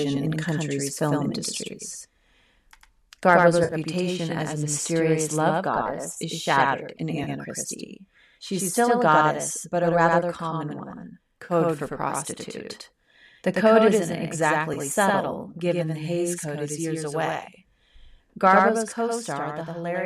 division in countries' film industries. Garbo's reputation as a mysterious love goddess is shattered in Anna Christie. She's still a goddess, but a rather common one code for prostitute. The code isn't exactly subtle, given the Hays Code is years away. Garbo's co star, the hilarious